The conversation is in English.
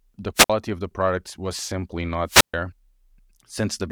the quality of the product was simply not there since the